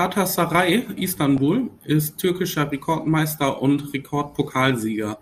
Galatasaray Istanbul ist türkischer Rekordmeister und Rekordpokalsieger.